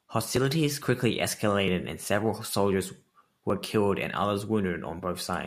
Hostilities quickly escalated and several soldiers were killed and others wounded on both